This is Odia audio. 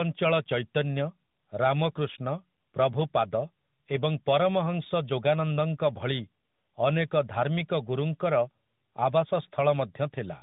ଅଞ୍ଚଳ ଚୈତନ୍ୟ, ରାମକୃଷ୍ଣ, ପ୍ରଭୁପାଦ ଏବଂ ପରମହଂସ ଯୋଗାନନ୍ଦଙ୍କ ଭଳି ଅନେକ ଧାର୍ମିକ ଗୁରୁଙ୍କର ଆବାସସ୍ଥଳ ମଧ୍ୟ ଥିଲା ।